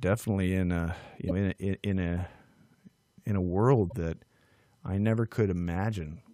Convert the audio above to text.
definitely in a you in a, in a in a world that I never could imagine